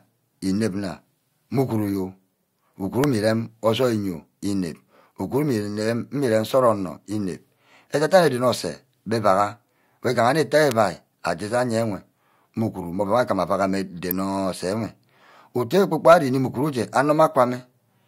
înep-nna mme uguru yo. uguru mme erem ojoi îni oh înep. uguru mme írem ke nsort onor ínep. adan-dane ren orse gbe viaha wor-ígaha nne íte wor ívaí aje īagha nyewe mme uguru mme oven abbe agama avagha mme den orse enwe. otu wor kpor-kpork ari nime uguru nj́e anor mme akwa mme